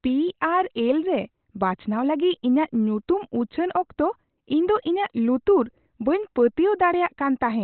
P R L ᱨᱮ ᱵᱟᱪᱷᱱᱟᱣ ᱞᱟᱹᱜᱤᱫ ᱤᱧᱟᱹᱜ ᱧᱩᱛᱩᱢ ᱩᱪᱷᱟᱹᱱ ᱚᱠᱛᱚ ᱤᱧᱫᱚ ᱤᱧᱟᱹᱜ ᱞᱩᱛᱩᱨ ᱵᱟᱹᱧ ᱯᱟᱹᱛᱭᱟᱹᱣ ᱫᱟᱲᱮᱭᱟᱜ ᱠᱟᱱ ᱛᱟᱦᱮᱸ